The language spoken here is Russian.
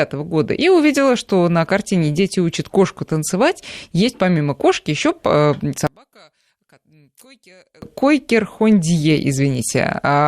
года года и увидела, что на картине «Дети учат кошку танцевать» есть помимо кошки еще собака койкер, э, койкер Хондие, извините,